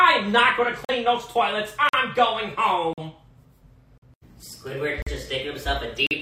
I'm not going to clean those toilets. I'm going home. Squidward just digging himself a deeper